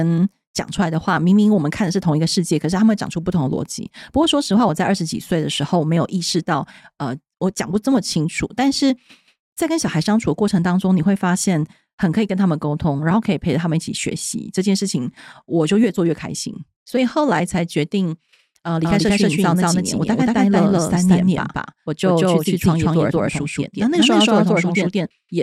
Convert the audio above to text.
跟。讲出来的话，明明我们看的是同一个世界，可是他们讲出不同的逻辑。不过说实话，我在二十几岁的时候，没有意识到，呃，我讲不这么清楚。但是在跟小孩相处的过程当中，你会发现很可以跟他们沟通，然后可以陪着他们一起学习。这件事情我就越做越开心，所以后来才决定，呃，离开社区营造那几年，我大概待了三年吧，我就去自己创业做儿童书店。那那个时候要做儿童书店。也